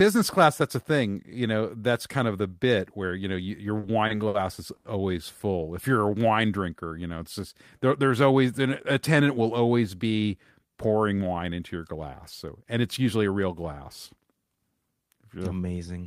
business class, that's a thing. You know, that's kind of the bit where, you know, you, your wine glass is always full. If you're a wine drinker, you know, it's just there, there's always an attendant will always be pouring wine into your glass. So, and it's usually a real glass. Amazing.